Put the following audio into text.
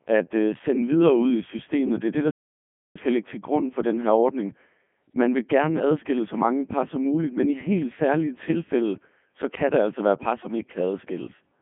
at øh, sende videre ud i systemet. Det er det, der skal ligge til grund for den her ordning. Man vil gerne adskille så mange par som muligt, men i helt særlige tilfælde, så kan der altså være par, som ikke kan adskilles.